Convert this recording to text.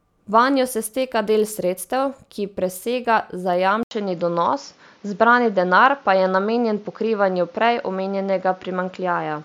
Vanjo se steka del sredstev, ki presega zajamčeni donos, zbrani denar pa je namenjen pokrivanju prej omenjenega primanjkljaja.